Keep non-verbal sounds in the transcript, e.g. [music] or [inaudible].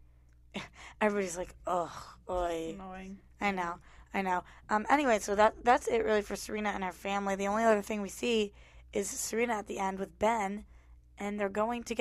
[laughs] Everybody's like, ugh, Annoying. I know, I know. Um, anyway, so that that's it really for Serena and her family. The only other thing we see is Serena at the end with Ben, and they're going to